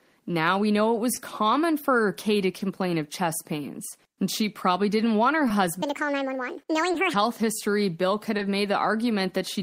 Now we know it was common for Kay to complain of chest pains, and she probably didn't want her husband to call 911. Knowing her health history, Bill could have made the argument that she